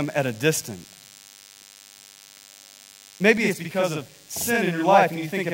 at a distance. Maybe it's because of sin in your life, and you think, if